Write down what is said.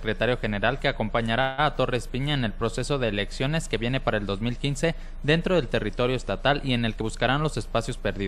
secretario general que acompañará a Torres Piña en el proceso de elecciones que viene para el 2015 dentro del territorio estatal y en el que buscarán los espacios perdidos.